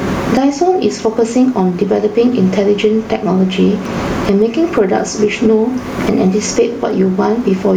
Dyson is focusing on developing intelligent technology and making products which know and anticipate what you want before